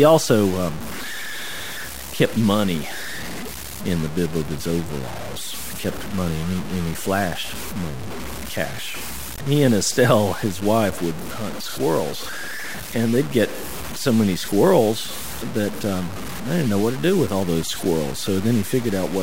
also um, kept money in the bib of his overalls, kept money, and he, and he flashed money, cash. He and Estelle, his wife, would hunt squirrels, and they'd get so many squirrels that um, I didn't know what to do with all those squirrels. So then he figured out what